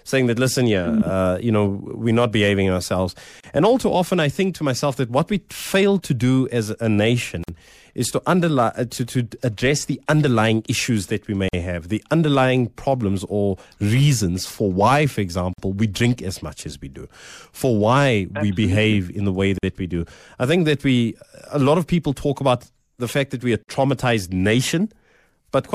saying that, listen, yeah, mm. uh, you know, we're not behaving ourselves. And all too often, I think to myself that what we fail to do as a nation is to underlie uh, to, to address the underlying issues that we may have, the underlying problems or reasons for why, for example, we drink as much as we do, for why Absolutely. we behave in the way that we do. I think that we a lot of people talk about the fact that we are a traumatized nation but